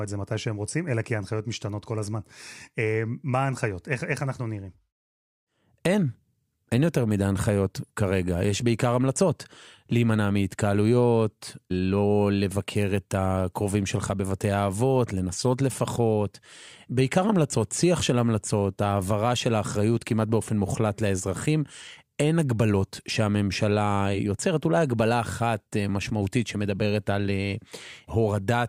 את זה מתי שהם רוצים, אלא כי ההנחיות משתנות כל הזמן. אה, מה ההנחיות? איך, איך אנחנו נראים? אין, אין יותר מדי הנחיות כרגע, יש בעיקר המלצות. להימנע מהתקהלויות, לא לבקר את הקרובים שלך בבתי האבות, לנסות לפחות. בעיקר המלצות, שיח של המלצות, העברה של האחריות כמעט באופן מוחלט לאזרחים. אין הגבלות שהממשלה יוצרת, אולי הגבלה אחת אה, משמעותית שמדברת על אה, הורדת